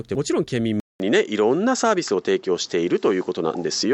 くてもちろん県民向けにねいろんなサービスを提供しているということなんです